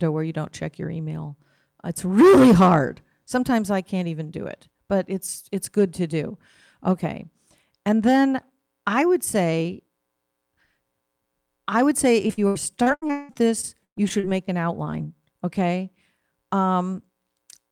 where you don't check your email. It's really hard Sometimes I can't even do it, but it's it's good to do. Okay. And then I would say I would say if you are starting out at this, you should make an outline, okay? Um,